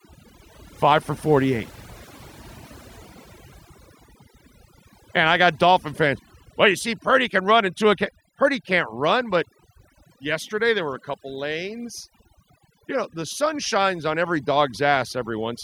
five for 48. And I got Dolphin fans. Well, you see, Purdy can run into a. Purdy can't run, but yesterday there were a couple lanes. You know, the sun shines on every dog's ass every once